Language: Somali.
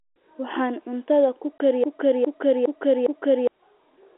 Waxaan cuntadan ku kariyey